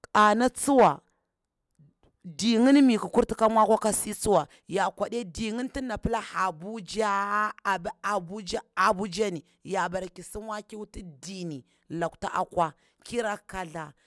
ana tsuwa di inni mi kurta ka mwa kwa ka si tsuwa ya kwaɗi di inhabuja, abar abuja, ya bara ki mur ki wuta luktu akwa kira katha